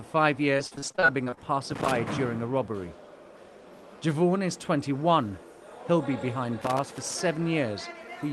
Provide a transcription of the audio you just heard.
five years for stabbing a passerby during a robbery. Javon is 21. He'll be behind bars for seven years be